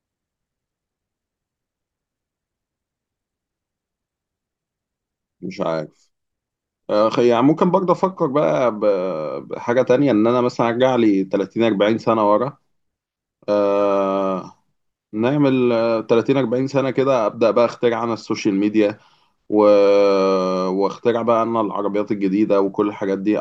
مش عارف آه، خ- يعني ممكن برضه أفكر بقى ب- بحاجة تانية إن أنا مثلا أرجع لي 30 40 سنة ورا آه، نعمل آه، 30 40 سنة كده أبدأ بقى أخترع أنا السوشيال ميديا و... واخترع بقى أنا العربيات الجديدة وكل الحاجات دي